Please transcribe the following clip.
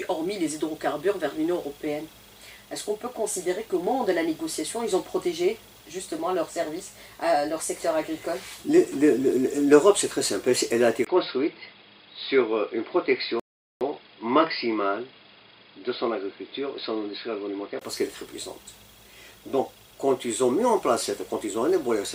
hormis les hydrocarbures vers l'Union Européenne Est-ce qu'on peut considérer qu'au moment de la négociation, ils ont protégé justement leurs services, à leur secteur agricole L'Europe, c'est très simple, elle a été construite sur euh, une protection maximale de son agriculture de son industrie agroalimentaire parce qu'elle est très puissante. Donc, quand ils ont mis en place, quand ils ont élaboré